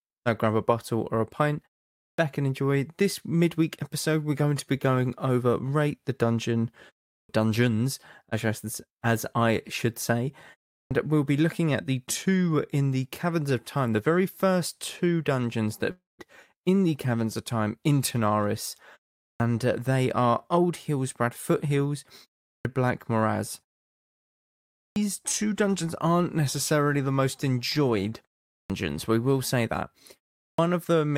I grab a bottle or a pint, back and enjoy. This midweek episode, we're going to be going over Rate the Dungeon, Dungeons, as, as I should say, and we'll be looking at the two in the Caverns of Time, the very first two dungeons that in the Caverns of Time in Tanaris and uh, they are Old Hillsbrad Foothills and Black Morass. These two dungeons aren't necessarily the most enjoyed dungeons, we will say that. One of them